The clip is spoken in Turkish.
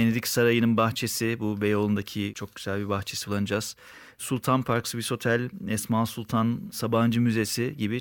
Venedik Sarayı'nın bahçesi, bu Beyoğlu'ndaki çok güzel bir bahçesi kullanacağız. Sultan Park Swiss Hotel, Esma Sultan Sabancı Müzesi gibi